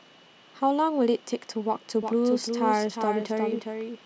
How Long Will IT Take to Walk to Blue Stars Dormitory